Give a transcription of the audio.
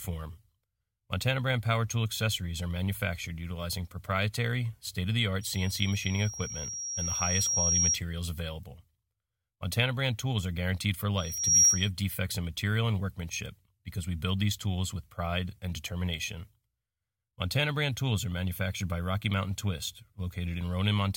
perform. Montana brand power tool accessories are manufactured utilizing proprietary, state of the art CNC machining equipment and the highest quality materials available. Montana brand tools are guaranteed for life to be free of defects in material and workmanship because we build these tools with pride and determination. Montana brand tools are manufactured by Rocky Mountain Twist, located in Ronan,